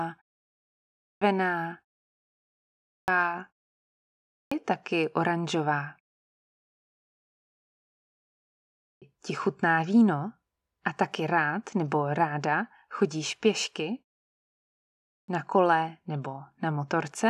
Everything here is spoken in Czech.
červená, růžová taky oranžová. ti chutná víno a taky rád nebo ráda chodíš pěšky, na kole nebo na motorce,